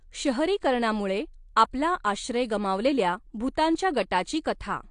शहरीकरणामुळे आपला आश्रय गमावलेल्या भुतांच्या गटाची कथा.